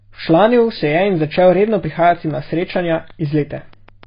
Včlanil se je in začel redno prihajati na srečanja, izlete.